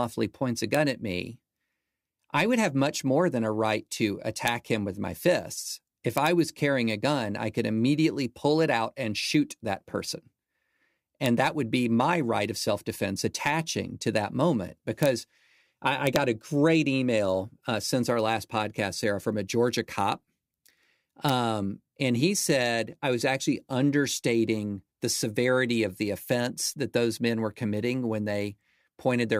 points a gun at me, I would have much more than a right to attack him with my fists. If I was carrying a gun, I could immediately pull it out and shoot that person. And that would be my right of self defense attaching to that moment because I, I got a great email uh, since our last podcast, Sarah, from a Georgia cop. Um, and he said, I was actually understating the severity of the offense that those men were committing when they pointed their